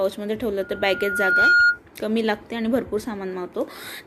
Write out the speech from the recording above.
पाऊचमध्ये ठेवलं तर बॅगेत जागा कमी लागते आणि भरपूर सामान मावतो